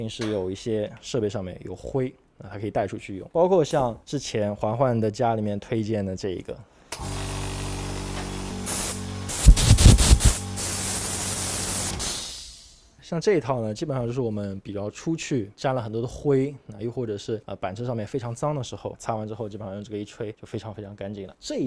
时有一些设备上面有灰，还可以带出去用，包括像之前环环的家里面推荐的这一个。像这一套呢，基本上就是我们比较出去沾了很多的灰，那又或者是呃板车上面非常脏的时候，擦完之后基本上用这个一吹就非常非常干净了。这一